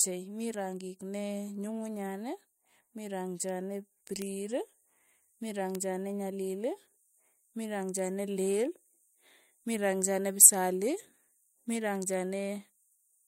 ochei, mi rangik ne nyungunyan, mi rangchiat ne pirir, mi rangchiat ne nyalil, mi rangchiat ne leel, mi rangchiat ne pisali, mi rangchiat ne